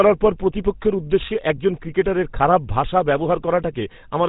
করার পর প্রতিপক্ষের উদ্দেশ্যে একজন ক্রিকেটারের খারাপ ভাষা ব্যবহার করাটাকে আমার